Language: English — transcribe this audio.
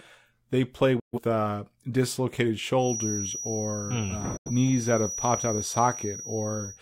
they play with uh, dislocated shoulders or mm. uh, knees that have popped out of socket or